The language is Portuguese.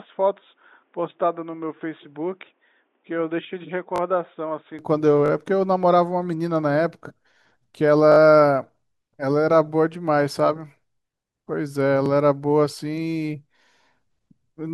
fotos postadas no meu Facebook que eu deixei de recordação, assim, quando eu. É porque eu namorava uma menina na época que ela, ela era boa demais, sabe? Pois é, ela era boa assim. Eu